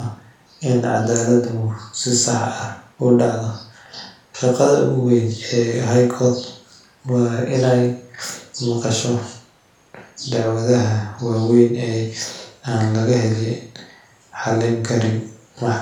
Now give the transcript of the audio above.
in cadaladu si sax ah inay udhacdo, shaqada ogu weyn ee High Court waa inay maqasho dacwadaha waweyn ee an laga xalin karin